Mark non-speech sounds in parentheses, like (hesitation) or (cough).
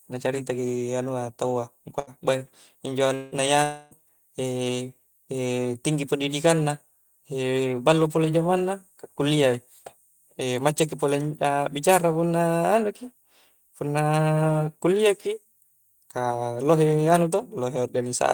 na carita ki taua angkua beih injo anakna i (hesitation) tinggi pendidikanna, e ballo pole jamangna ka kuliah i, (hesitation) macca ki pole akbicara punna anuki, punna kuliah ki, ka lohe anu toh, lohe